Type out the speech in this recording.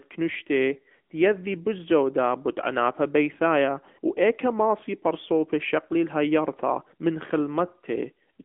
كنشتي تيذي بزودا عنابا بيثايا وإيكا ماسي برصوبة شقلي الهيرتا من خلمتي